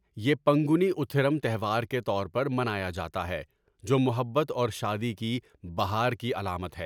یہ پنگونی اُتھیرم تہوار کے طور پر منایا جاتا ہے جو محبت اور شادی کی بَہار کی علامت ہے۔